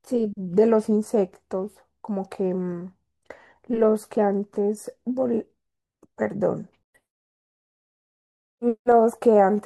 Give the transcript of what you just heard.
Sí, de los insectos, como que mm, los que antes, vol- perdón. Los que antes